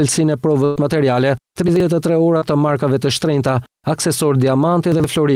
cilësinë e provës materiale 33 ora të markave të shtrenta, aksesor diamante dhe floriri,